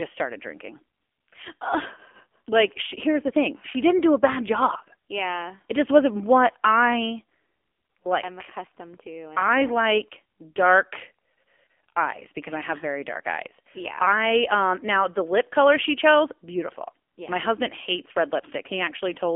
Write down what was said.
just started drinking. Uh, like, here's the thing: she didn't do a bad job. Yeah. It just wasn't what I like. I'm accustomed to. I like. like dark eyes because I have very dark eyes. Yeah. I um now the lip color she chose beautiful. Yeah. My husband hates red lipstick. He actually told